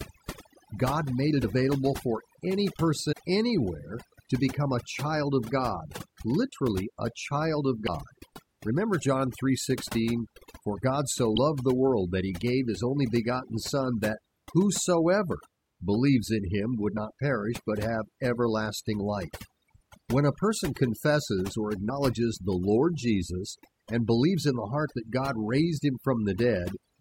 God made it available for any person anywhere to become a child of God, literally a child of God. Remember John 3:16, for God so loved the world that he gave his only begotten son that whosoever believes in him would not perish but have everlasting life. When a person confesses or acknowledges the Lord Jesus and believes in the heart that God raised him from the dead,